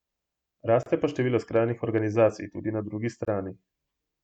Raste pa število skrajnih organizacij tudi na drugi strani.